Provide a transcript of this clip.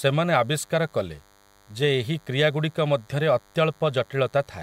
ସେମାନେ ଆବିଷ୍କାର କଲେ, ଯେ ଏହି କ୍ରିୟାଗୁଡ଼ିକ ମଧ୍ୟରେ ଅତ୍ୟଳ୍ପ ଜଟିଳତା ଥାଏ ।